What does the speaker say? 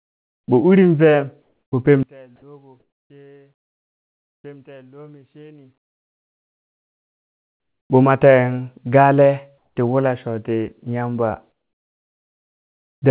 ɓo urin vee ɓo pem teen loɓ she pem teen lomi sheeni ɓo Mateen gaalee ti wula shoo ti yamba.